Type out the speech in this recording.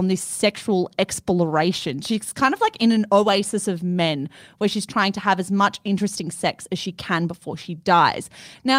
on this sexual exploration exploration. She's kind of like in an oasis of men where she's trying to have as much interesting sex as she can before she dies. Now,